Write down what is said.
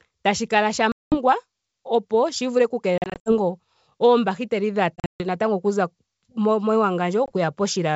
tashi kala sha mangwa opo shi vule oku keelela natango dhaa taandele natango okuza mo- mo- mewangandjo okuya poshilalo.